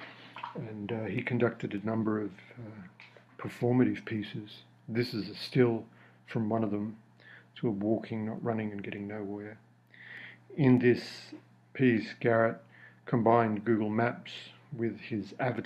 and uh, he conducted a number of uh, performative pieces. This is a still from one of them to a walking, not running, and getting nowhere. In this piece, Garrett combined Google Maps with his